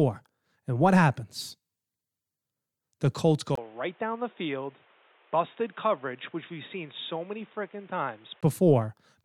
four. And what happens? The Colts go right down the field. Busted coverage, which we've seen so many freaking times before.